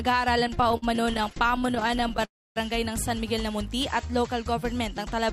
pinag-aaralan pa umano ng pamunuan ng barangay ng San Miguel na Munti at local government ng